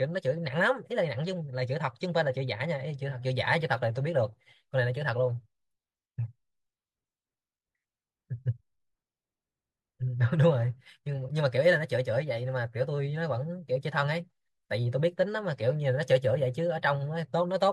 kiểu nó chửi nặng lắm ý là nặng chứ không- là chửi thật chứ không phải là chửi giả nha ý là chửi thật chửi giả chửi thật là tôi biết được con này là chửi thật luôn Ừ, đúng, đúng rồi nhưng nhưng mà kiểu ý là nó chửi chửi vậy nhưng mà kiểu tôi nó vẫn kiểu chơi thân ấy tại vì tôi biết tính nó mà kiểu như là nó chửi chửi vậy chứ ở trong nó tốt nó tốt